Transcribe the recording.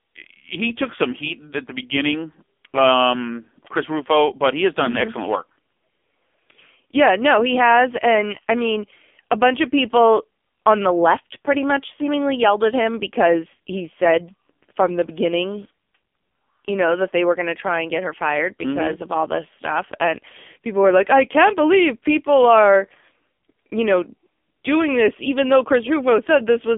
he took some heat at the beginning, um, Chris Rufo, but he has done mm-hmm. excellent work. Yeah, no, he has, and I mean, a bunch of people on the left pretty much seemingly yelled at him because he said from the beginning you know that they were going to try and get her fired mm-hmm. because mm-hmm. of all this stuff and people were like i can't believe people are you know doing this even though chris rufo said this was